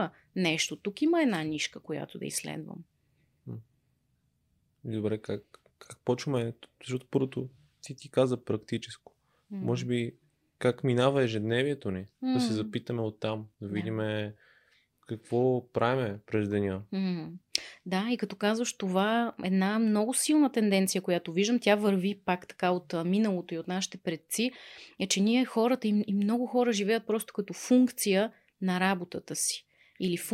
нещо, тук има една нишка, която да изследвам. Ами добре, как, как почваме? Защото първото ти ти каза практическо. Може би как минава ежедневието ни, да се запитаме оттам, да видим какво правиме през деня. Да, и като казваш това, една много силна тенденция, която виждам, тя върви пак така от миналото и от нашите предци, е, че ние хората и, много хора живеят просто като функция на работата си или